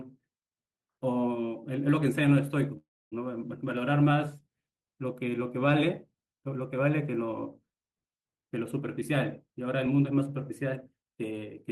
o es es lo que enseñan los estoicos, Valorar más lo que, lo que vale, lo lo que vale que lo que lo superficial. Y ahora el mundo es más superficial que,